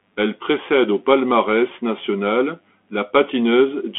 Elle précède au palmarès national la patineuse